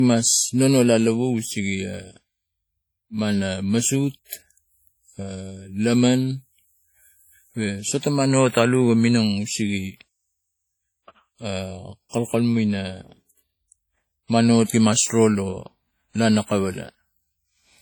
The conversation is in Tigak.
mas nono la lo sigi mana masut laman we soto manot talu we sege kalkal mina manot imas ro lo lana kawada